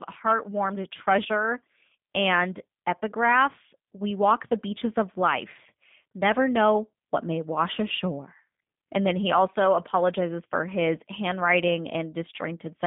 heartwarmed treasure, and epigraph. We walk the beaches of life, never know what may wash ashore. And then he also apologizes for his handwriting and disjointed